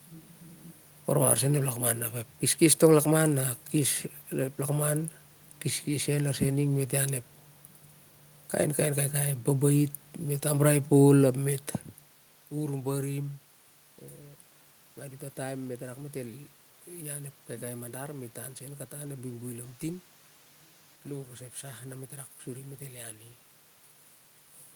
warwar sen onep lakman ap ep keske tong lakman a kes lar ep lakman keskes lar sen ning mit ian ep kainkain kaikai mit baba it mitambrai pol ap mit urbarim ningan totaem mit el ian tok kaikai madar mit an sen kata on ep buibui lamtin ap mit low pasem sah na mit rak suri ap mit el ian i